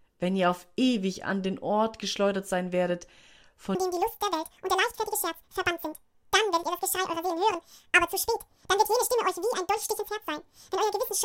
wenn ihr auf ewig an den Ort geschleudert sein werdet, von dem die Lust der Welt und der leichtfertige Scherz verbannt sind. Dann werdet ihr das Geschrei eurer Seelen hören, aber zu spät, dann wird jene Stimme euch wie ein Dolchstich ins Herz sein. Wenn euer Gewissen